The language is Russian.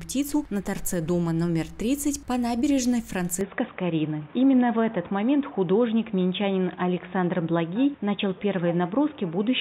птицу на торце дома номер 30 по набережной Франциска Скорины. Именно в этот момент художник-минчанин Александр Благий начал первые наброски будущего